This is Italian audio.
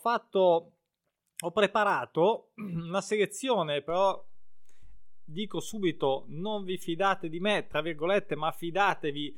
fatto ho preparato una selezione però dico subito non vi fidate di me tra virgolette ma fidatevi